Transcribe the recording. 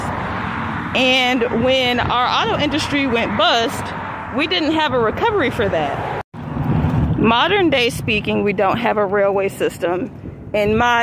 And when our auto industry went bust, we didn't have a recovery for that. Modern day speaking, we don't have a railway system, in my